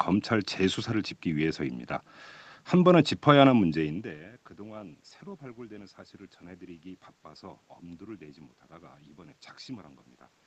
검찰 재수사를 짚기 위해서입니다. 한 번은 짚어야 하는 문제인데 그동안 새로 발굴되는 사실을 전해드리기 바빠서 엄두를 내지 못하다가 이번에 작심을 한 겁니다.